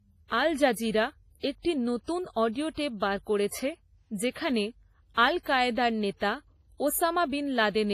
Al Jazeera একটি নতুন audiotape বার করেছে যেখানে আল কায়েদার নেতা ওসামা বিন লাদেনের